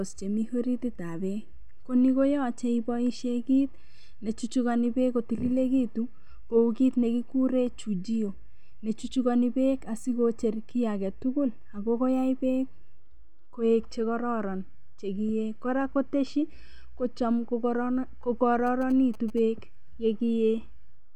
chemi orititab beek ko ni koyochei iboishee kit nechuchukani beek kotililekitu kou kiit nekikure chujio nechuchukani beek asikocher kii agetugul akoyai beek koek chekororon chekiee kora koteshi kochom kokororonekitu beek yekiee